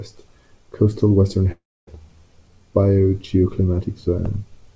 Coastal Western biogeoclimatic zone.